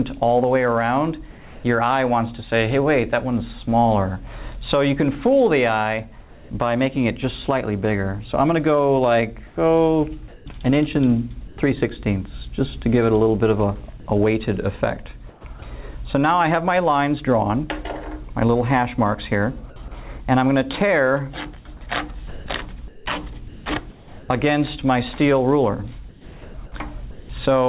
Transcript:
all the way around, your eye wants to say, hey, wait, that one's smaller. So you can fool the eye by making it just slightly bigger. So I'm going to go like, oh, an inch and 3 sixteenths, just to give it a little bit of a, a weighted effect. So now I have my lines drawn, my little hash marks here, and I'm going to tear against my steel ruler. So